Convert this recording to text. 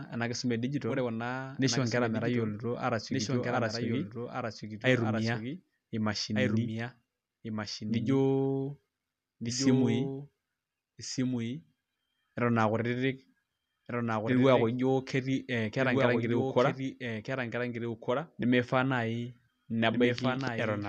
ore ena kisuma e digital nisho inkera metayioloito atasioki aitumiya imashinini, nijo isimui eton aakutiti ninepu ajo keeta inkera enkiti ukora nimifaa naayi